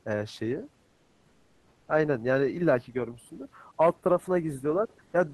e, şeyi. Aynen yani illaki görmüşsündür. Alt tarafına gizliyorlar. Ya,